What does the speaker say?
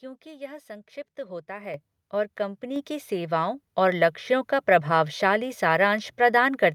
क्योंकि यह संक्षिप्त होता है और कंपनी की सेवाओं और लक्ष्यों का प्रभावशाली सारांश प्रदान